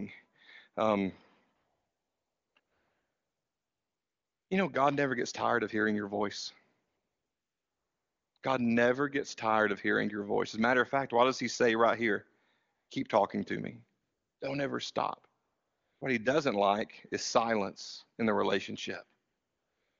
Um, you know, God never gets tired of hearing your voice. God never gets tired of hearing your voice. As a matter of fact, why does he say right here, Keep talking to me? Don't ever stop. What he doesn't like is silence in the relationship.